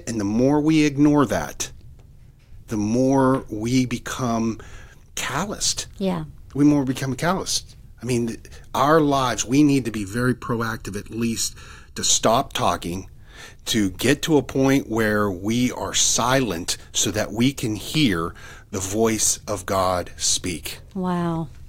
And the more we ignore that, the more we become calloused. Yeah. We more become calloused. I mean, our lives, we need to be very proactive at least to stop talking, to get to a point where we are silent so that we can hear the voice of God speak. Wow.